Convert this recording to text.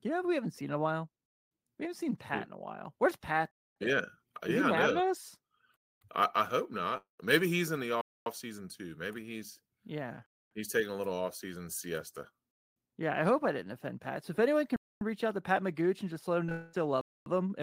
you know we haven't seen in a while. We haven't seen Pat in a while. Where's Pat? Yeah, Is yeah. He mad at us? I, I hope not. Maybe he's in the off season too. Maybe he's yeah. He's taking a little off season siesta. Yeah, I hope I didn't offend Pat. So if anyone can reach out to Pat Magooch and just let him know still love him and